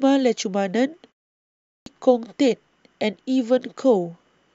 Letchumanan Kong Tet and Evon Kow